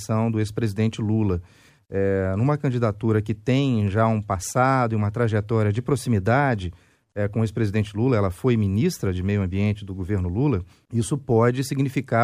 do ex-presidente Lula é, numa candidatura que tem já um passado e uma trajetória de proximidade é, com o ex-presidente Lula, ela foi ministra de Meio Ambiente do governo Lula, isso pode significar